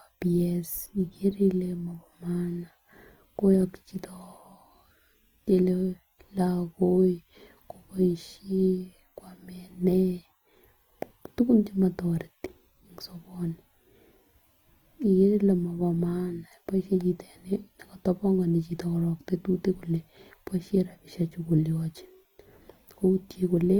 PS ikere ile Kobo maana koyoki chito ngele lokok koboishen kwame nee tukun chemotoreti en soboni ikere ile mobo maana boishen chito en nee nekotopongonu korib tetutik kole boishen rabishek chu kolionchi koutyen kole